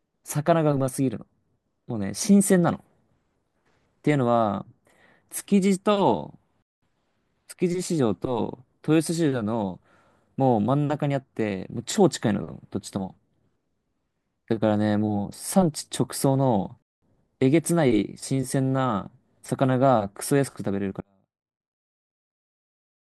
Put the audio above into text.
魚がうますぎるの。もうね、新鮮なの。っていうのは、築地と、築地市場と豊洲市場のもう真ん中にあって、もう超近いの、どっちとも。だからね、もう産地直送のえげつない新鮮な魚がクソ安く食べれるか